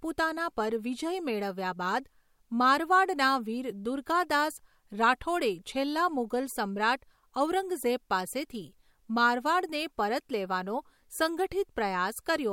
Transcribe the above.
રાજપૂતાના પર વિજય મેળવ્યા બાદ, મારવાડના વીર દુર્ગાદાસ રાઠોડે છેલ્લા મુઘલ સમ્રાટ ઔરંગઝેબ પાસેથી મારવાડને પરત લેવાનો સંગઠિત પ્રયાસ કર્યો